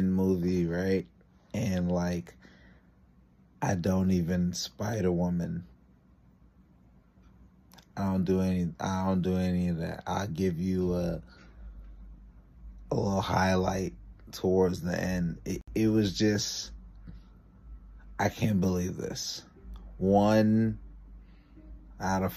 movie, right? And like I don't even spider woman. I don't do any I don't do any of that. I'll give you a a little highlight towards the end, it, it was just, I can't believe this. One out of